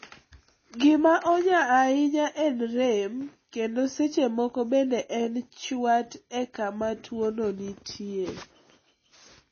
Gima onya ahinya en rem, kendo seche moko bende en chwat e kama tuwono nitie.